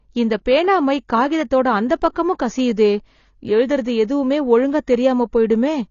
இந்தப் பேனா மை காகிதத்தோட அந்தப் பக்கமும் கசியுதே. எழுதுறது எதுவுமே ஒழுங்கா தெரியாமப் போயிடுமே!